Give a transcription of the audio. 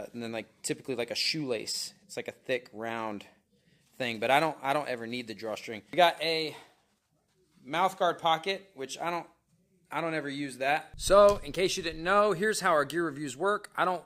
than like typically like a shoelace. It's like a thick round thing, but I don't I don't ever need the drawstring. We got a mouth guard pocket, which I don't I don't ever use that. So in case you didn't know, here's how our gear reviews work. I don't